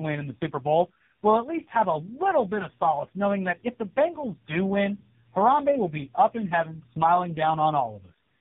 win in the Super Bowl, we'll at least have a little bit of solace knowing that if the Bengals do win, Harambe will be up in heaven smiling down on all of us.